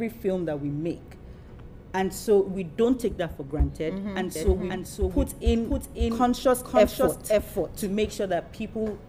film that we make. And so we don't take that for granted. Mm -hmm. And so we put in conscious effort to make sure that people